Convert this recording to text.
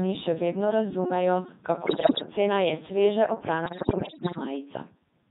še vedno razumejo, kako dragocena je sveže oprana nogometna majica.